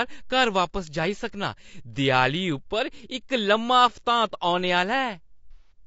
घर बापस जाई सकनां। देआली उप्पर इक लम्मा हफ्तांत औने आह्‌ला ऐ।